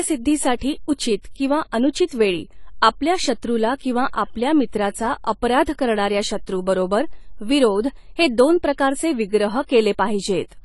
कार्यसिद्धीसाठी उचित किंवा अनुचित वेळी आपल्या शत्रूला किंवा आपल्या मित्राचा अपराध करणाऱ्या शत्रूबरोबर विरोध हे दोन प्रकारचे विग्रह केले पाहिजेत.